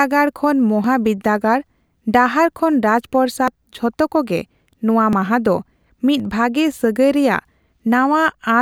ᱵᱤᱫᱽᱫᱟᱹᱜᱟᱲ ᱠᱷᱚᱱ ᱢᱚᱦᱟᱵᱤᱫᱽᱜᱟᱲ, ᱰᱟᱦᱟᱨ ᱠᱷᱚᱱ ᱨᱟᱡᱽᱯᱚᱨᱚᱥᱟᱫᱽ ᱡᱷᱚᱛᱚ ᱠᱚᱜᱮ ᱱᱚᱣᱟ ᱢᱟᱦᱟᱫᱚ ᱢᱤᱫ ᱵᱷᱟᱜᱮ ᱥᱟᱹᱜᱟᱹᱭ ᱨᱮᱭᱟᱜ ᱱᱟᱣᱟ